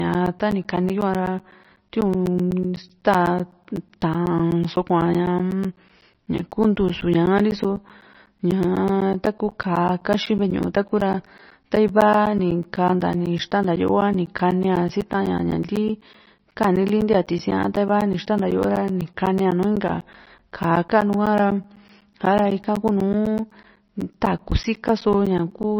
ña tani kaniyo´a ra tiuu´n taa taa´n so kua´ña ñaku ntusu ñaka só ñaa taku ka´a kaxii ve´e ñuu taku ra ta ivaa ni kanta ni ixtanta yo´o ha ni kania si ta´an ña ñali kanili ntia tisia ta iva ni ixtanta yo´o ra ni kaniá nu inka ka´a kanu ka ra sa´ra ika kunu takuu sikaa só ña kuu